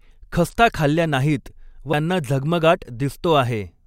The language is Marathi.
खस्ता खाल्ल्या नाहीत व त्यांना झगमगाट दिसतो आहे.